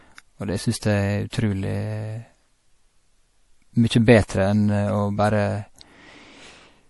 Og det syns jeg er utrulig mye bedre enn å bare